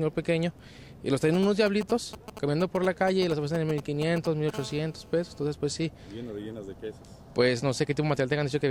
señor pequeño, y los traen unos diablitos Cambiando por la calle y las ofrecen en 1500, 1800 pesos. Entonces, pues sí. ¿Llenas, rellenas de quesos? Pues no sé qué tipo de material tengan dicho que